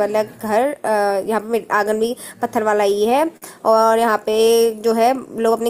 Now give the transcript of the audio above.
वाला घर यहाँ पर आंगन भी पत्थर वाला ही है और यहाँ पर जो है लोग अपनी